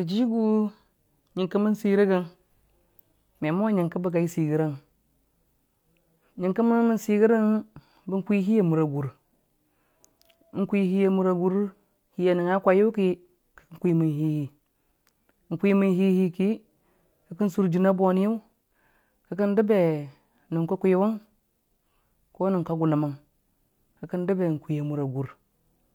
ngənke mən si rə gən me mo ngənk bagi si rəgən, ngənke mən si gərən bən kwi hi a gʊr hi a nəngnga keu ki kikən kwimən hi, hi nkwimən hi hi ki kikə sʊrjəna boniyʊ ki kən dəbe nʊn kə kwiwʊng nʊng ka guluməng ki kən dəbe kwi a mʊri a gʊr